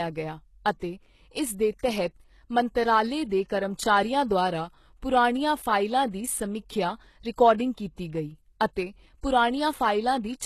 ਗਿਆ ਅਤੇ ਇਸ ਦੇ ਤਹਿਤ ਮੰਤਰਾਲੇ ਦੇ ਕਰਮਚਾਰੀਆਂ ਦੁਆਰਾ ਪੁਰਾਣੀਆਂ ਫਾਈਲਾਂ ਦੀ ਸਮੀਖਿਆ ਰਿਕਾਰਡਿੰਗ ਕੀਤੀ ਗਈ ਅਤੇ ਪੁਰਾਣੀਆਂ ਫਾਈਲਾਂ ਦੀ